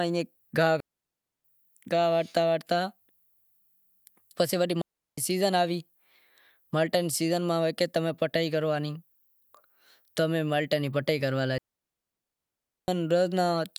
ایئں گاہ گاہ واڈہتا واڈہتا واڈہتا پسے وری ری سیزن آوی مالٹاں ری سیزن ماں کہے تمیں پٹائی کرو آں نیں، تو امیں مالٹا ری پٹائی کرائی لاگے روز ناں